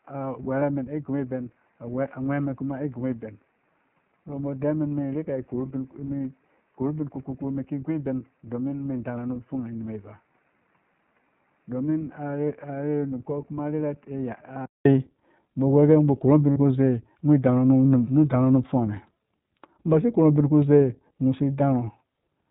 a wherhamen ai gũ boben, a gweemen ai gũbo ben so ubo deiwa men rika koru ubin kpukpi umen ki gu ben don men darha ru fungh ne ngho basi karhungho ubin ku zei ngho si darhungho